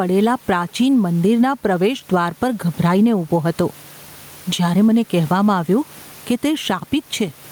પડેલા પ્રાચીન મંદિરના પ્રવેશદ્વાર પર ગભરાઈને ઊભો હતો જ્યારે મને કહેવામાં આવ્યું કે તે શાપિત છે.